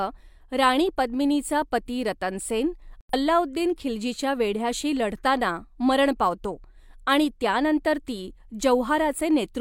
राणी पद्मिनीचा पती रतन सेन अल्लाउद्दीन खिल्जीच्या वेढ्याशी लढताना मरण पावतो आणि त्यानंतर ती जौहाराचे नेतृत्व